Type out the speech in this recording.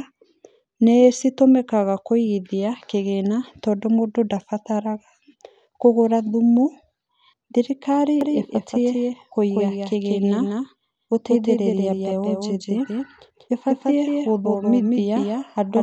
Nicitũmĩkaga kũigithi kĩgĩna tondũ mũndũ ndabataraga kũgũra thuma. Thirikari ĩbatiĩ kũiga kĩgĩna gũteithĩrĩria mbeũ njĩthĩ. ĩbatiĩ ũthomithia andũ